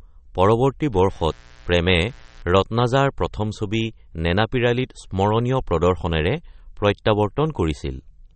পৰৱৰ্তী বৰ্ষত প্ৰেমে ৰত্নাজাৰ প্ৰথম ছবি নেনাপীৰালীত স্মৰণীয় প্ৰদৰ্শনেৰে প্ৰত্যাৱৰ্তন কৰিছিল।